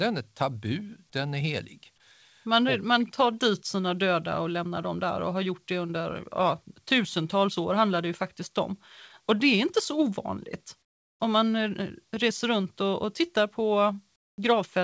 den är tabu, den är helig. Man, man tar dit sina döda och lämnar dem där och har gjort det under ja, tusentals år handlar det ju faktiskt om. Och det är inte så ovanligt. Om man eh, reser runt och, och tittar på gravfält